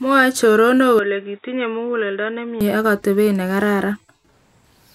Mwoe choronok kole kitinye muguleldo nemie ak atebet nekararan.